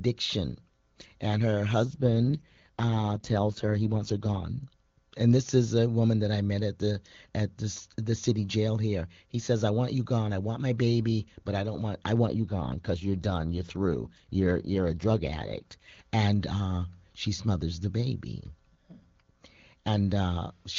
addiction. And her husband uh, tells her he wants her gone. And this is a woman that I met at the at the the city jail here. He says, "I want you gone. I want my baby, but I don't want. I want you gone because you're done. You're through. You're you're a drug addict." And uh, she smothers the baby and uh, she